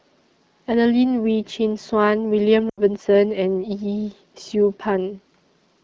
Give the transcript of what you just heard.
Adelene Wee Chin Suan William Robinson and Yee Siew Pun